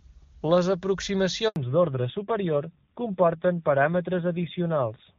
Les aproximacions d'ordre superior comporten paràmetres addicionals.